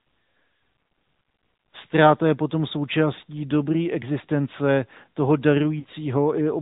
Ztráta je potom součástí dobrý existence toho darujícího i